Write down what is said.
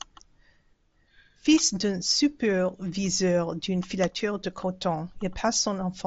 Fils d'un superviseur d'une filature de coton, il passe son enfance